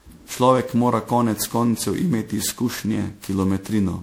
Človek mora konec koncev imeti izkušnje, kilometrino.